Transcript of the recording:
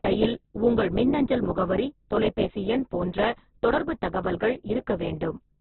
அட்டையில் உங்கள் மின்னஞ்சல் முகவரி, தொலைபேசி எண் போன்ற தொடர்புத் தகவல்கள் இருக்க வேண்டும்.